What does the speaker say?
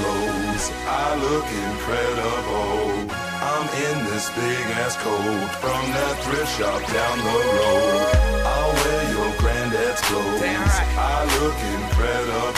I look incredible. I'm in this big ass coat from that thrift shop down the road. I'll wear your granddad's clothes. I look incredible.